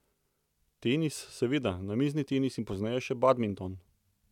Tenis, seveda, namizni tenis in pozneje še badminton.